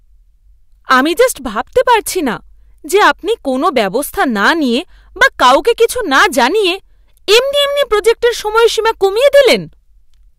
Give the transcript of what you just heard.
আমি জাস্ট ভাবতে পারছি না যে আপনি কোনো ব্যবস্থা না নিয়ে বা কাউকে কিছু না জানিয়ে এমনি এমনি প্রজেক্টের সময়সীমা কমিয়ে দিলেন!